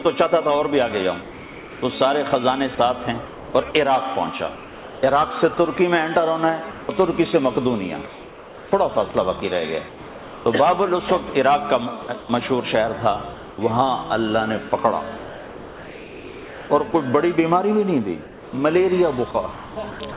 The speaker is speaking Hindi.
तो चाहता था और भी आगे जाऊं तो सारे खजाने साथ हैं और इराक पहुंचा इराक से तुर्की में एंटर होना है और तुर्की से मकदूनिया थोड़ा फासला बाकी रह गया तो बाबुल उस वक्त इराक का मशहूर शहर था वहाँ अल्लाह ने पकड़ा और कोई बड़ी बीमारी भी नहीं दी मलेरिया बुखार